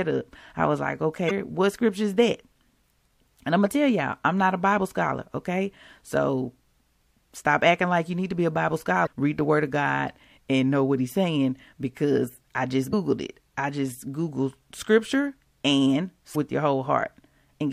that up. I was like, okay, what scripture is that? And I'm gonna tell y'all, I'm not a Bible scholar, okay? So stop acting like you need to be a Bible scholar read the word of God and know what he's saying because I just Googled it. I just Googled scripture and with your whole heart. And